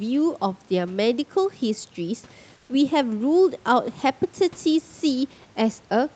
review of their medical histories we have ruled out Hepatitis C as a